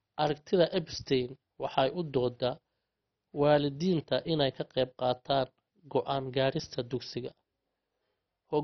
Aragtida Epstein waxay u dooddaa waalidiinta inay ka qaybqaataan go'aan gaarista dugsiga,